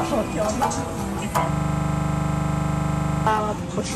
東京の店は沖